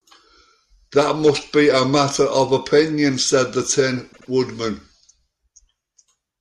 "That must be a matter of opinion," said the Tin Woodman.